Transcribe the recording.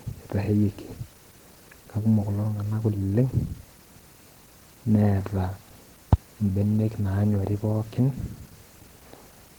itasheyieki. Kakumok kulo tung'anak oleng, neeta ibenek nanyori pookin,